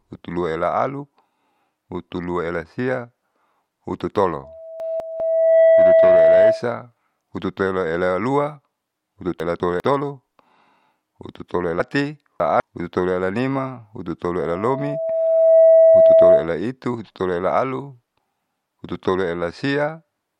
hutuluaelaalu hutuluaelasia hututolo hututoloelaesa hututoloelalua hututoloelatolo hututoloelaati hututoloelanima hututoloelalomi hutoloelaitu hututoloelaalu hututoloelasia